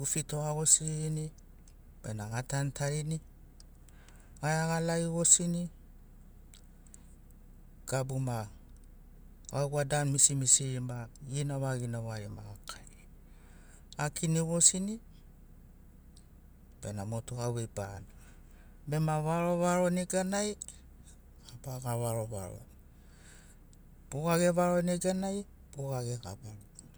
bubufitoga gosirini bena gatanutarini, ga iagalagi gosini, gabu ma gauga danu misimisiri ma ginova ginovari ma gakarini. Ga kini gosini bena motu gauvei barana. Bema varo varo neganai, ga varo varoni, bugage varo neganai, bugage ga varoni.